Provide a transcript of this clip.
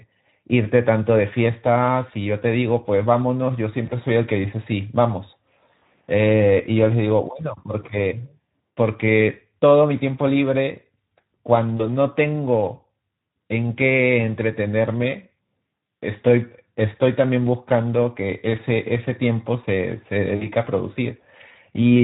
irte tanto de fiesta? Si yo te digo, pues vámonos, yo siempre soy el que dice, sí, vamos. Eh, y yo les digo, bueno, porque, porque todo mi tiempo libre, cuando no tengo en qué entretenerme, estoy, estoy también buscando que ese, ese tiempo se, se dedica a producir.